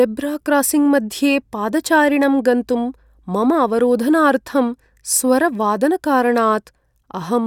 जेब्राक्रासिङ्ग्मध्ये पादचारिणं गन्तुं मम अवरोधनार्थं स्वरवादनकारणात् अहं